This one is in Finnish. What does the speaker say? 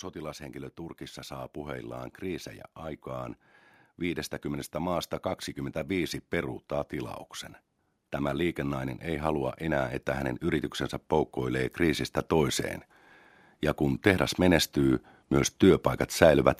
sotilashenkilö Turkissa saa puheillaan kriisejä aikaan, 50 maasta 25 peruuttaa tilauksen. Tämä liikennainen ei halua enää, että hänen yrityksensä poukkoilee kriisistä toiseen. Ja kun tehdas menestyy, myös työpaikat säilyvät